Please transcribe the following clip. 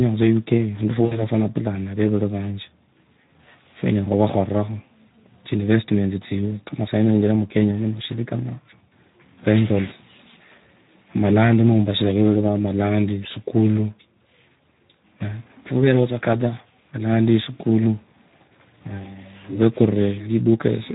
nenyala khutsia u. k fundi fuvereo fwenyala khukhurifa avevuri vanje shidu kama rentals, malandi shindu kama malandi school fundu fuverewu tsakadhaa orekurure eliduka,